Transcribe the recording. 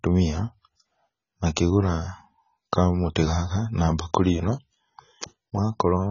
atumia makĩgũra kamũtĩ gaka na mbakũri ĩno, magakorwo